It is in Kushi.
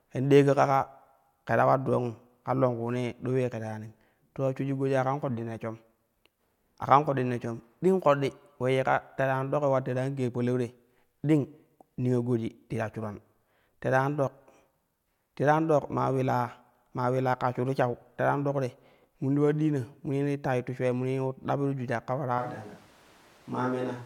Ken deeko kaka ke ta ular dongum ka longkuunee a ɗo ule ke ta yanim to shuiji goji a kan koɗɗi nesh shoru a kan koɗɗi neshashom ding koɗɗi ye tere an dok ule ular tere an gee palau te ding niyo goji ti ya shuran tere an dok tere an dok maa willa maa willa kashshuru shau tere an da te mun ti ula diina munin ti tayittu shulee munin yiu da ba-iyya jujak ka ule ya danga, maa mee